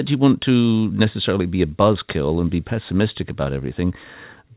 that you want to necessarily be a buzzkill and be pessimistic about everything,